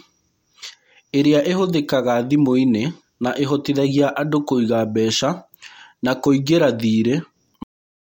ĩrĩa ĩhũthĩkaga thimũ-inĩ na ĩhotithagia andũ kũiga mbeca na kũingĩra thirĩ